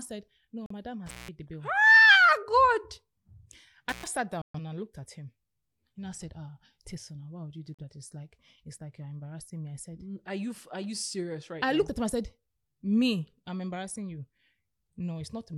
said, "No, Madam has paid the bill." Ah! God. sat down and I looked at him. And I said, Ah, Tisona, why would you do that? It's like, it's like you're embarrassing me. I said, Are you are you serious right I now? looked at him, I said, Me, I'm embarrassing you. No, it's not